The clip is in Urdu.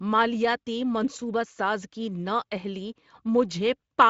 مالیاتی منصوبہ ساز کی نااہلی مجھے